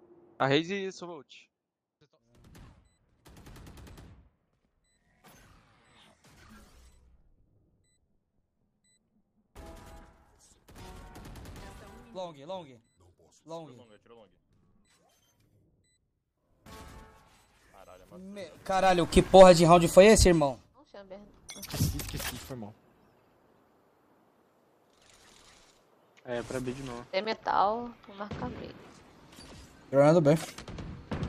A raise, e sou Vocês estão... Long, long. Não posso. Long. Tirou long, tirou long. Caralho, é mas... Me... Caralho, que porra de round foi esse, irmão? Não, Chamber. Esqueci, esqueci, foi mal. É, pra B de novo. Tem é metal, vou marcar B. Jogando bem.